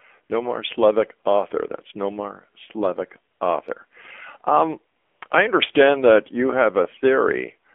Nomar Slevik author. That's Nomar Slevik author. Um, I understand that you have a theory